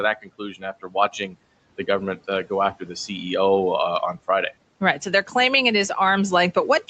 that conclusion after watching the government uh, go after the CEO uh, on Friday. Right. So they're claiming it is arm's length. But what